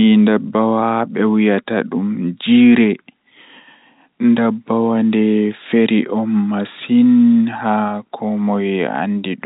waawaa njiddaade caɗeele ngam njillataa nder dow furniture ngal. Njidi ndiyam e siki